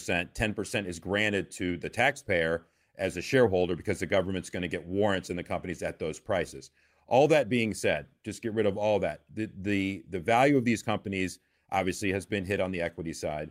10% is granted to the taxpayer as a shareholder because the government's going to get warrants in the companies at those prices. All that being said, just get rid of all that. The, the, the value of these companies obviously has been hit on the equity side.